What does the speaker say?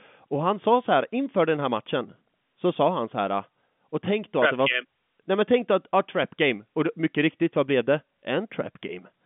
Och han sa så här inför den här matchen, så sa han så här, och tänk då att det var... Game. Nej men tänk då att, ja, ah, trap game, och mycket riktigt, vad blev det? En trap game.